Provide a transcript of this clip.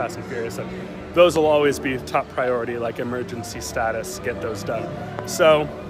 Fast and Furious, and those will always be top priority, like emergency status. Get those done. So